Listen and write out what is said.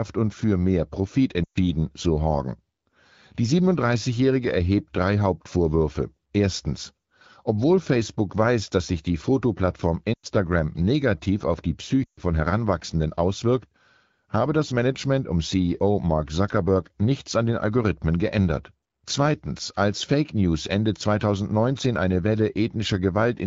und für mehr Profit entschieden, so Horgan. Die 37-Jährige erhebt drei Hauptvorwürfe. Erstens. Obwohl Facebook weiß, dass sich die Fotoplattform Instagram negativ auf die Psyche von Heranwachsenden auswirkt, habe das Management um CEO Mark Zuckerberg nichts an den Algorithmen geändert. Zweitens, als Fake News Ende 2019 eine Welle ethnischer Gewalt in